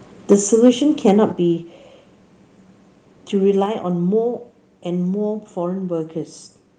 the solution cannot be to rely on more and more foreign workers